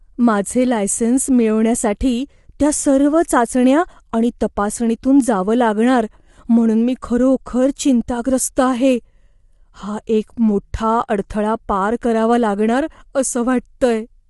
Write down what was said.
माझे लायसेन्स मिळवण्यासाठी त्या सर्व चाचण्या आणि तपासणीतून जावं लागणार म्हणून मी खरोखर चिंताग्रस्त आहे. हा एक मोठ्ठा अडथळा पार करावा लागणार असं वाटतय.